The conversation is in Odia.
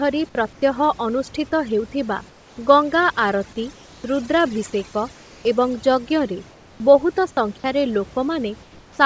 ଧରି ପ୍ରତ୍ୟହ ଅନୁଷ୍ଠିତ ହେଉଥିବା ଗଙ୍ଗା ଆରତୀ, ରୁଦ୍ରାଭିଷେକ ଏବଂ ଯଜ୍ଞରେ ବହୁତ ସଂଖ୍ୟାରେ ଲୋକମାନେ